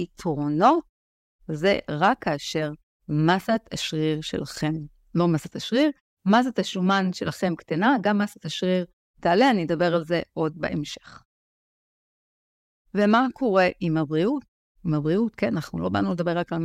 היתרונות זה רק כאשר מסת השריר שלכם, לא מסת השריר, מסת השומן שלכם קטנה, גם מסת השריר תעלה, אני אדבר על זה עוד בהמשך. ומה קורה עם הבריאות? עם הבריאות, כן, אנחנו לא באנו לדבר רק על